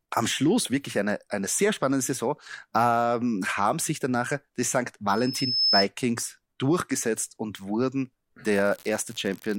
am Schluss wirklich eine, eine sehr spannende Saison, ähm, haben sich dann nachher die St. Valentin Vikings durchgesetzt und wurden der erste Champion